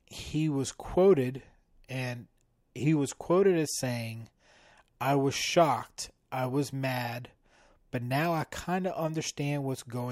he was quoted and he was quoted as saying, I was shocked, I was mad, but now I kind of understand what's going